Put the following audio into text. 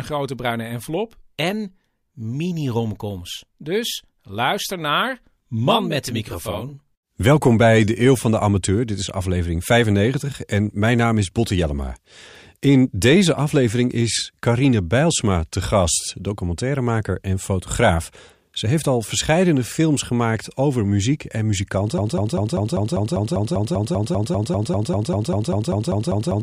Grote Bruine Envelop en mini-romcoms. Dus luister naar Man met de microfoon. Welkom bij de Eeuw van de Amateur. Dit is aflevering 95 en mijn naam is Botte Jellema. In deze aflevering is Carine Bijlsma te gast, documentairemaker en fotograaf. Ze heeft al verschillende films gemaakt over muziek en muzikanten.